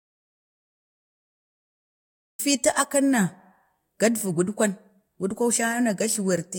akan na gadvi gudkwan, gudkwan jtawana ga jluwarti,